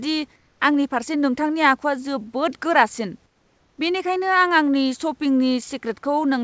दि आंनि फारसे नोंथांनि आखुवा जोबोद गोरासिन, बेनिखायनो आं आंनि शपिंनि सिक्रेटखौ